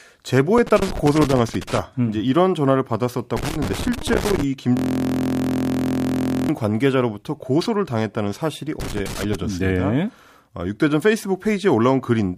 제보에 따라서 고소를 당할 수 있다. 음. 이제 이런 전화를 받았었다고 했는데 실제로 이 김주원 관계자로부터 고소를 당했다는 사실이 어제 알려졌습니다. 네. 어, 6대전 페이스북 페이지에 올라온 글인데